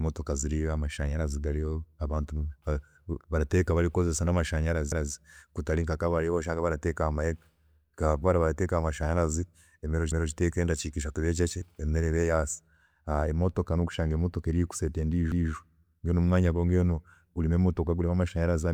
emotoka ziriyo, amashanyarazi gariyio, abantu barateeka barakozesa mashanyarazi, hatari nka kabale ahu orashanga barateeka ahamahega, kampala barateekyera aha mashanyarazi, omudakiika ishatu eraba yagira ki, emere eraba yaahiire, emotoka nokushanga emotoka erihiihi kuseeta endijo, mbwenu omwanya gwe mbwenu gurimu emotoka, gurimu amashanyarazi,